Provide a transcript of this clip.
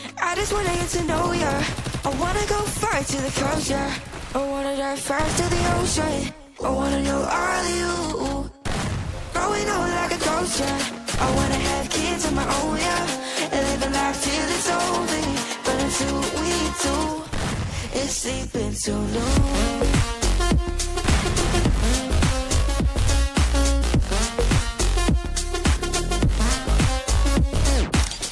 I just wanna get to know ya. I wanna go far to the culture. I wanna dive far to the ocean. I wanna know all of you. Growing up like a culture. I wanna have kids of my own, yeah. And live a life till it's over. But until we do, it's sleeping too long.